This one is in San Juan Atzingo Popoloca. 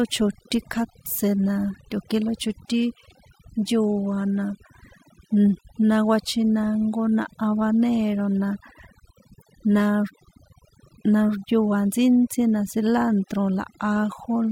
chotín kjátse na tꞌo̱ kilo chotín yóa na nn jna guachinago na abanero na na nayoa ntsíntsí na cilantro na ajo